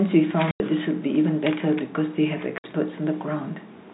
we found that this will be even better because they have experts on the ground